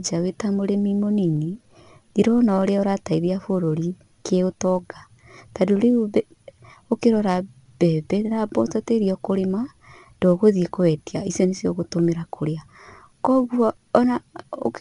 wĩ ta mũrĩmi mũnini ndirona ũrĩa ũrateithia bũrüri kĩ ũtonga. Tondũ rĩu ũkĩrora mbembe na mboco iria ũkũrĩma ndũgũthiĩ kũendia icio nĩcio ũgũthiĩ kũrĩa. Kũoguo